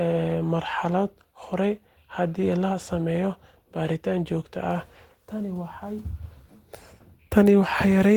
marxalado hore haddii la sameeyo baaritaanno joogto ah. Tani waxay